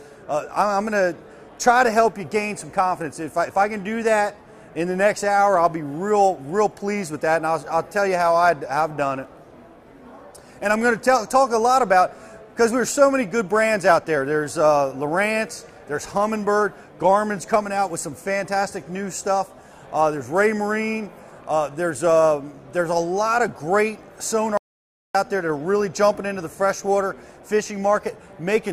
Uh, I'm, I'm going to try to help you gain some confidence. If I, if I can do that in the next hour, I'll be real, real pleased with that, and I'll, I'll tell you how i I've done it. And I'm going to talk a lot about, because there's so many good brands out there. There's uh, Lowrance, there's Humminbird, Garmin's coming out with some fantastic new stuff. Uh, there's Raymarine. Uh, there's, uh, there's a lot of great sonar out there that are really jumping into the freshwater fishing market, making